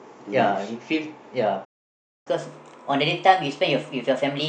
ya it feel ya cause on the day time you spend with your family